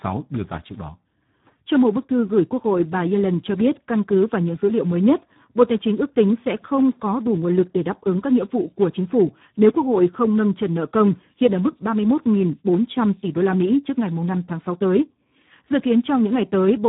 6 đưa ra trước đó. Trong một bức thư gửi Quốc hội, bà Yellen cho biết căn cứ vào những dữ liệu mới nhất, Bộ Tài chính ước tính sẽ không có đủ nguồn lực để đáp ứng các nghĩa vụ của chính phủ nếu Quốc hội không nâng trần nợ công hiện ở mức 31.400 tỷ đô la Mỹ trước ngày 5 tháng 6 tới – Dự kiến trong những ngày tới, Bộ